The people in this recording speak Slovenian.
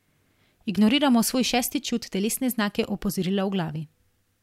Ignoriramo svoj šesti čut, telesne znake, opozorila v glavi.